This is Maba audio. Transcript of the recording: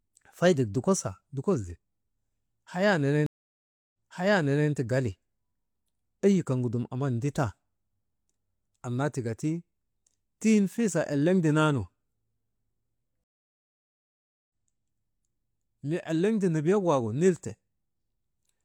faydak dukosaa, dukosndi hayaa nenen ti gali, eyi kaŋgu dum aman nditan annaa tika ti tiŋ fiisaa eleŋde naanu mii eleŋde nibiyak waagu nilte